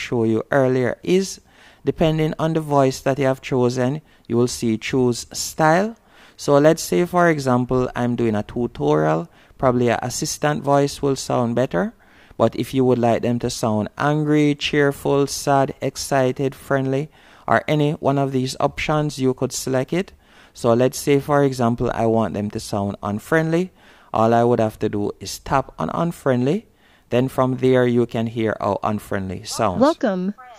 show you earlier is depending on the voice that you have chosen, you will see choose style so let's say for example, I'm doing a tutorial, probably an assistant voice will sound better. But if you would like them to sound angry, cheerful, sad, excited, friendly, or any one of these options, you could select it. So let's say for example, I want them to sound unfriendly. All I would have to do is tap on unfriendly. Then from there, you can hear how unfriendly sounds. Welcome,